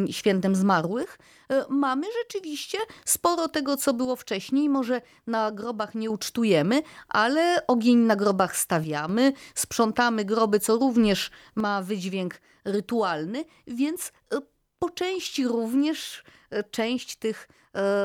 Świętem Zmarłych, e, mamy rzeczywiście sporo tego, co było wcześniej. Może na grobach nie ucztujemy, ale ogień na grobach stawiamy, sprzątamy groby, co również ma wydźwięk rytualny, więc e, po części również e, część tych, e,